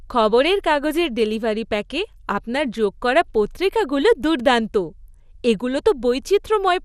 খবরের কাগজের ডেলিভারি প্যাকে আপনার যোগ করা পত্রিকাগুলো দুর্দান্ত। এগুলো তো বৈচিত্রময়